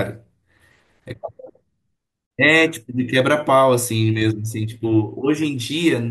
cara. É, tipo, de quebra-pau, assim mesmo. Assim, tipo, hoje em dia